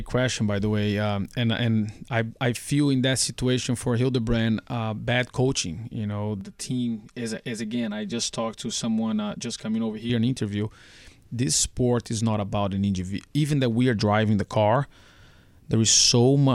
question, by the way, um, and and I, I feel in that situation for Hildebrand, uh, bad coaching. You know, the team as as again, I just talked to someone uh, just coming over here an interview. This sport is not about an individual. Even that we are driving the car, there is so